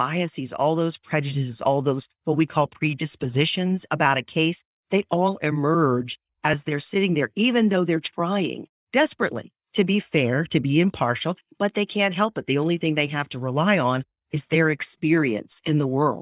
biases, all those prejudices, all those what we call predispositions about a case, they all emerge as they're sitting there, even though they're trying desperately to be fair, to be impartial, but they can't help it. The only thing they have to rely on is their experience in the world.